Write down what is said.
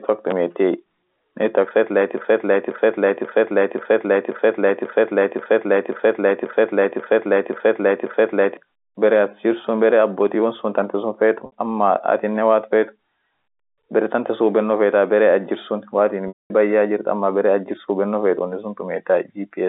jirt aminen dikeyoa borbaaden won mara biri won ak baatia fa inaman akas tumiete borbaadenie ama won bayaafa wonsunii gudisa akas ilaaltai won bayaa ijet won sun gudise duum wonsun hubeten.